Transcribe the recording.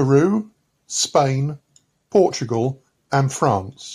Peru, Spain, Portugal and France.